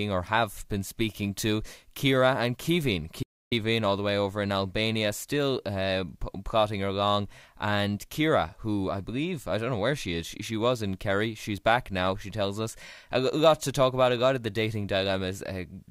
or have been speaking to Kira and Kevin. Kevin, all the way over in Albania, still uh, plotting along, and Kira, who I believe I don't know where she is. She, she was in Kerry. She's back now. She tells us a lot to talk about. A lot of the dating dilemmas uh,